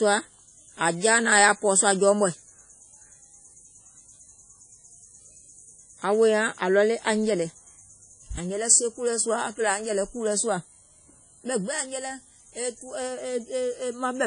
sùȧ ȧŋ jaȧ naȧŋ ȧŋ yaȧ pɔ̀ɔ̀ sùȧ jɔɔ mɔ̀ɛ̀, aŋ wòì nyaŋ ȧŋ ready aŋ nyɛ̀lɛ̀, ȧŋ nyɛlɛ siekuu lɛ̀ sùȧ e kìlȧ aŋ nyɛ̀lɛ̀ kùù lɛ sùȧ, ɓɛ̀ gbiŋ ȧŋ nyɛlɛ, maŋ ɓɛ̀